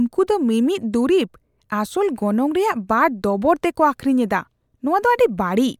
ᱩᱱᱠᱩ ᱫᱚ ᱢᱤᱢᱤᱫ ᱫᱩᱨᱤᱵ ᱟᱥᱚᱞ ᱜᱚᱱᱚᱝ ᱨᱮᱭᱟᱜ ᱵᱟᱨ ᱫᱚᱵᱚᱲᱛᱮ ᱠᱚ ᱟᱹᱠᱷᱨᱤᱧᱮᱫᱟ ᱾ ᱱᱚᱣᱟ ᱫᱚ ᱟᱹᱰᱤ ᱵᱟᱹᱲᱤᱡ ᱾